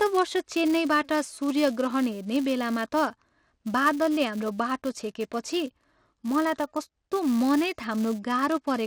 वर्ष चेन्नईबाट सूर्यग्रहण हेर्ने बेलामा त बादलले हाम्रो बाटो छेकेपछि मलाई त कस्तो मनै थाम्नु गाह्रो